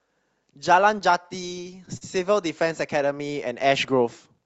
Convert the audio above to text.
Jalan Jati Civil Defence Academy and Ash Grove